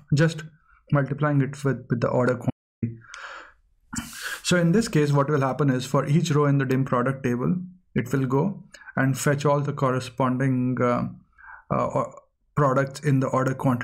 just multiplying it with, with the order quantity. So in this case, what will happen is for each row in the dim product table, it will go and fetch all the corresponding uh, uh, products in the order quantity